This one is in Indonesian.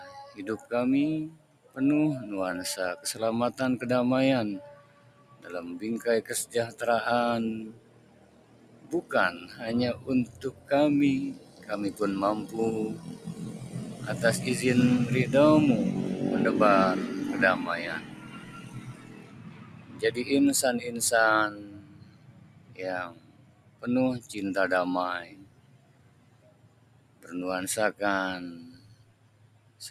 hidup kami penuh nuansa keselamatan, kedamaian dalam bingkai kesejahteraan, bukan hanya untuk kami, kami pun mampu atas izin ridhamu menebar kedamaian menjadi insan-insan yang penuh cinta damai bernuansakan